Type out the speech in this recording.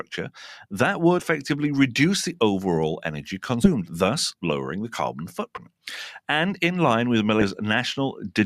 that would effectively reduce the overall energy consumed, thus lowering the carbon footprint. And in line with Malaysia's national